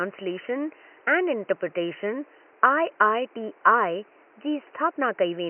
translation and interpretation' (IITI) जी स्थापना कई